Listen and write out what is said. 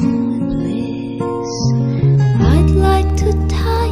with bliss. I'd like to tie